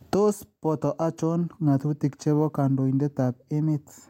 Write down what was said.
Tos poto achon ngatutik chepo kandoindet ap emeet?